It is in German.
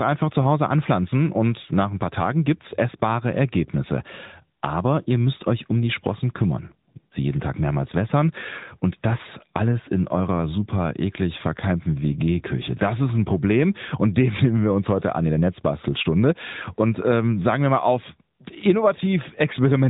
einfach zu Hause anpflanzen und nach ein paar Tagen gibt's essbare Ergebnisse. Aber ihr müsst euch um die Sprossen kümmern sie jeden Tag mehrmals wässern. Und das alles in eurer super eklig verkeimten WG-Küche. Das ist ein Problem und dem nehmen wir uns heute an in der Netzbastelstunde. Und ähm, sagen wir mal auf innovativ experimentelle